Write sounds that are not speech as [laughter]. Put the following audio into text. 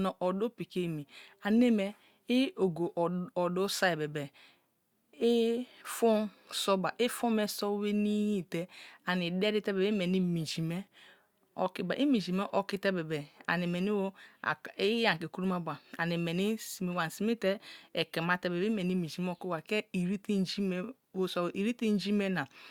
odu peki emi aniye me, i ogo odu so̱ai be̱be̱ i fum soba, fun me so̱ wenii te ani desa te bebe i mens minji me oki ba a ominji me oki te be̱be̱ [unintelligible] i ani ke kuro ma ba ani mens sime te jebema te bebe imei minje me obtriba lae i te te nje me bu sua ba, ir te ingi me na